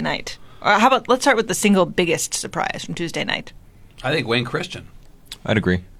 night? Or uh, how about let's start with the single biggest surprise from Tuesday night? I think Wayne Christian. I'd agree.